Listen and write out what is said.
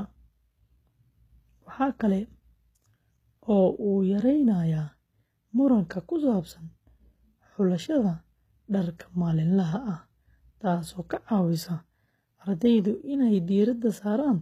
Waxa kale oo uu yaraynayaa muranka ku saabsan xulashada dharka maalinlaha ah, taasoo ka caawisa.